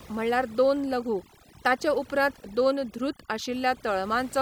म्हळ्यार दोन लघु, ताचे उपरांत दोन ध्रुत आशिल्ल्या तळमांचो